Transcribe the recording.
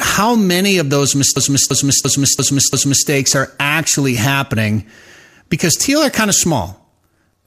how many of those mistakes are actually happening? Because teal are kind of small.